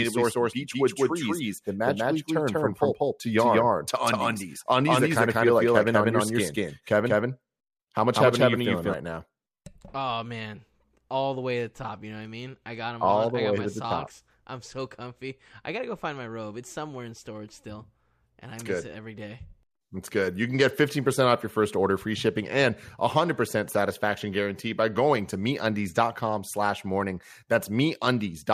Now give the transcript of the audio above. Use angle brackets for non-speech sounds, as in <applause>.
sourced beechwood trees that magically turn from pulp to yarn to undies, undies that kind of feel like heaven on your skin. Kevin, how much heaven are you feeling right now? Oh man, all the way to the top. You know what I mean? I got them all. all the I got way my to socks. The top. <laughs> I'm so comfy. I gotta go find my robe. It's somewhere in storage still, and I it's miss good. it every day. That's good. You can get 15% off your first order, free shipping, and 100% satisfaction guarantee by going to meundies.com slash morning. That's meundies.com